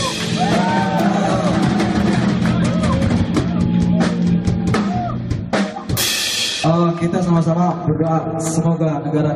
kita sama-sama berdoa semoga negara